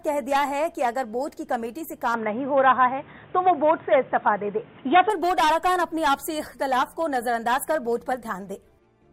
कह दिया है की अगर बोर्ड की कमेटी ऐसी काम नहीं हो रहा है तो वो बोर्ड ऐसी इस्तीफा दे दे या फिर बोर्ड आरकान अपने आपसी इख्तलाफ को नज़रअंदाज कर बोर्ड पर ध्यान दे